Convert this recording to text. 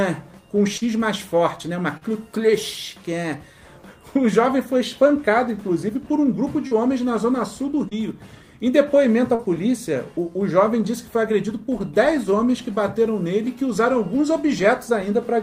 com um X mais forte, né? Uma Klu Klux Klan. O jovem foi espancado, inclusive, por um grupo de homens na zona sul do Rio. Em depoimento à polícia, o, o jovem disse que foi agredido por 10 homens que bateram nele e que usaram alguns objetos ainda para